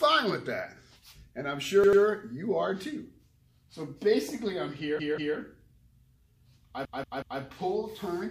fine with that. And I'm sure you are too. So basically I'm here. I pull, turn,